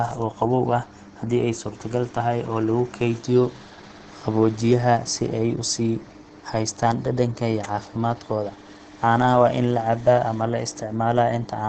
ah oo qabow, haddii ay suurtagal tahay in la ku kaydiyo qaboojiyaha si ay u sii haystaan dhadhanka iyo caafimaadkooda. Caanaha waa in la cabaa ama la isticmaalaa inta aan